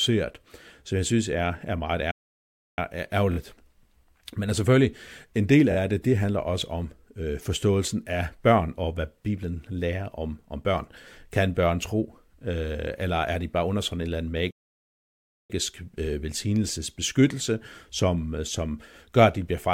Øh, så jeg synes er, er meget ær, ærgerligt. Men altså selvfølgelig, en del af det, det handler også om øh, forståelsen af børn og hvad Bibelen lærer om, om børn. Kan børn tro, øh, eller er de bare under sådan en eller anden magisk øh, velsignelsesbeskyttelse, som, øh, som gør, at de bliver